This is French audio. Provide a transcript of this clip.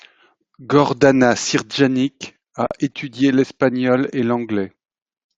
Gordana Ćirjanić a étudié l'espagnol et l'anglais.